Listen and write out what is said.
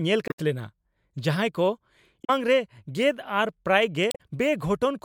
ᱧᱮᱞ ᱞᱮᱱᱟ ᱡᱟᱦᱟᱭ ᱠᱚ ᱥᱟᱢᱟᱝ ᱨᱮ ᱜᱮᱫ ᱟᱨ ᱯᱨᱟᱭ ᱜᱮ ᱵᱮᱼᱜᱷᱚᱴᱚᱱ